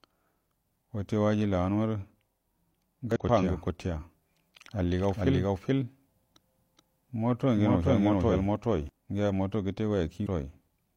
wute waji lawanə marə guttəya alligau fill moto ngen wushal imotoyi ngiya moto gətegoya kii motoyi